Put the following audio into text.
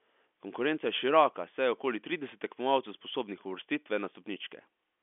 Konkurenca je široka, saj je okoli trideset tekmovalcev sposobnih uvrstitve na stopničke.